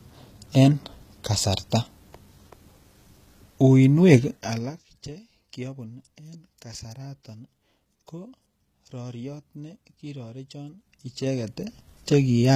en kasarta uinwek alak Che kiabun en kasarato ko roryot nekirorechon icheget Che Kiran